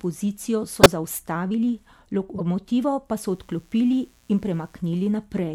kompozicijo so zaustavili, lokomotivo pa so odklopili in premaknili naprej.